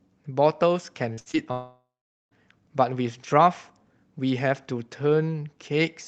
bottles can sit but with draft we have to turn kegs